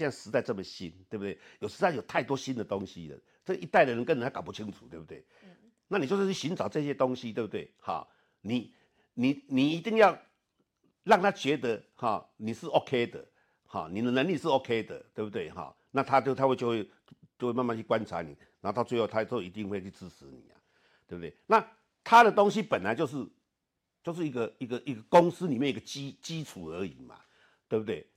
现在时代这么新，对不对？有时代有太多新的东西了，这一代的人跟人还搞不清楚，对不对？那你就是去寻找这些东西，对不对？好，你你你一定要让他觉得哈，你是 OK 的，哈，你的能力是 OK 的，对不对？哈，那他就他会就会。就会慢慢去观察你，然后到最后他都一定会去支持你啊，对不对？那他的东西本来就是，就是一个一个一个公司里面一个基基础而已嘛，对不对？